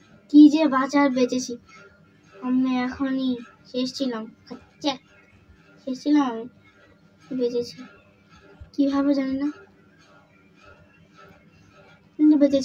কি যে বাঁচার বেঁচেছি আমি এখনই শেষ ছিলাম শেষ ছিলাম আমি বেঁচেছি কীভাবে জানি না কিন্তু বেঁচেছি